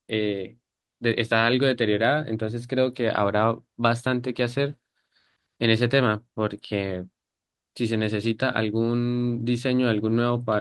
eh, de- está algo deteriorada, entonces creo que habrá bastante que hacer en ese tema, porque si se necesita algún diseño de algún nuevo pa-